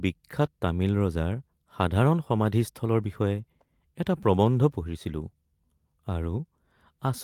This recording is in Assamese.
বিখ্যাত তামিল ৰজাৰ সাধাৰণ সমাধিস্থলৰ বিষয়ে এটা প্ৰবন্ধ পঢ়িছিলোঁ আৰু